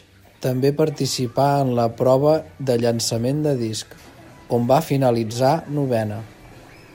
també participà en la prova de llançament de disc, on va finalitzar novena.